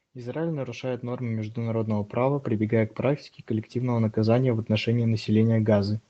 Израиль нарушает нормы международного права, прибегая к практике коллективного наказания в отношении населения Газы.